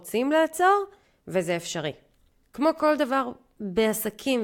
רוצים לעצור, וזה אפשרי. כמו כל דבר בעסקים